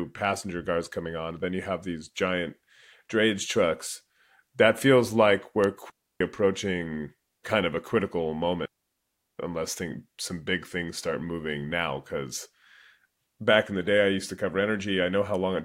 passenger cars coming on, then you have these giant drayage trucks. That feels like we're quickly approaching kind of a critical moment unless thing, some big things start moving now. Because back in the day, I used to cover energy. I know how long it